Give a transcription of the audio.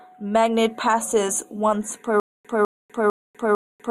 magnet passes once per